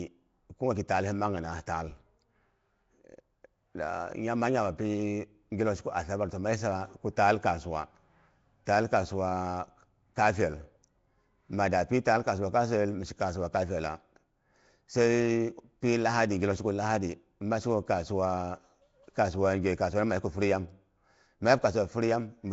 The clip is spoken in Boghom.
ko ngwati taal hinmang nyinang taal. Nya toh ma nyangba api gilong sheko asabar, toh ma yisa ko taal kasuwa, taal kasuwa kafel, madapi taal kasuwa kafel, mishi kafela. Sai pi lahadi gilong sheko hahadi ma sheko kasuwa ghe laa suwana ma yisa ko furyam, mi